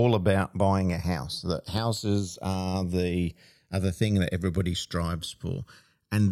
all about buying a house, that houses are the, are the thing that everybody strives for. And